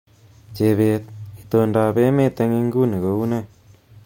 Chebet, itondoab emet eng nguni kounee